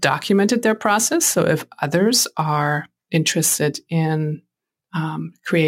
documented their process. So if others are interested in um,